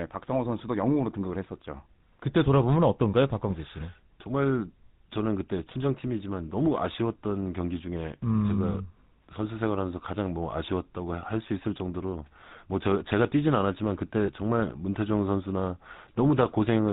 박성호 선수도 영웅으로 등극을 했었죠. 그때 돌아보면 어떤가요, 박광재 씨는? 정말 저는 그때 친정팀이지만 너무 아쉬웠던 경기 중에 음. 제가 선수 생활하면서 가장 뭐 아쉬웠다고 할 수 있을 정도로 뭐 저, 제가 뛰진 않았지만 그때 정말 문태종 선수나 너무 다 고생을